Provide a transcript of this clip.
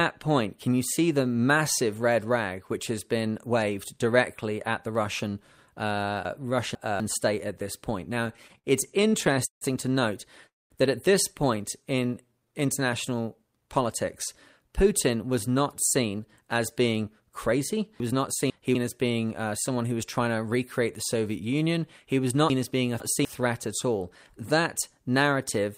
that point, can you see the massive red rag which has been waved directly at the Russian? Uh, uh, Russian state at this point. Now, it's interesting to note that at this point in international politics, Putin was not seen as being crazy. He was not seen as being uh, someone who was trying to recreate the Soviet Union. He was not seen as being a threat at all. That narrative